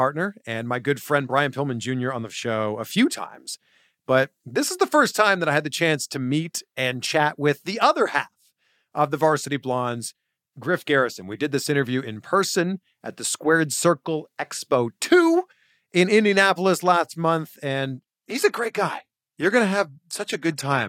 partner and my good friend Brian Pillman Jr. on the show a few times. But this is the first time that I had the chance to meet and chat with the other half of the Varsity Blondes, Griff Garrison. We did this interview in person at the Squared Circle Expo 2 in Indianapolis last month, and he's a great guy. You're going to have such a good time